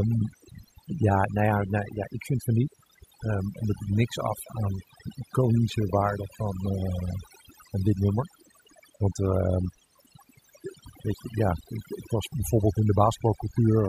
Ehm, ja, nou ja, nou ja, ik vind van niet. Ehm, en dat doet niks af aan de iconische waarde van, eh, van dit nummer. Want ehm, weet je, ja, het was bijvoorbeeld in de basketbalcultuur